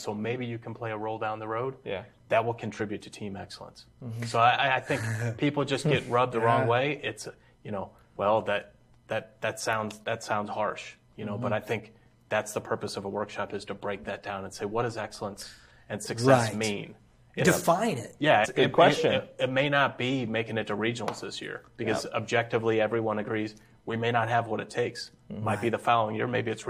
so maybe you can play a role down the road yeah that will contribute to team excellence mm-hmm. so I, I, think people just get rubbed the yeah. wrong way it's you know well that that that sounds that sounds harsh you know mm-hmm. but i think that's the purpose of a workshop is to break that down and say what does excellence and success right. mean you define know? it yeah Good it, question it, it, it, may not be making it to regionals this year because yep. objectively everyone agrees we may not have what it takes mm-hmm. might be the following year maybe it's